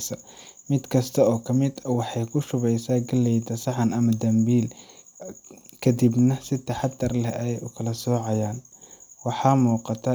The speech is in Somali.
miid kaasto kaa miid aah waxey kuu shuweeysa galeydaa saxaan ama dambiil. kadiib na sii taxadaar leeh ayeey uu kalaa socayaan. waxaa muqaata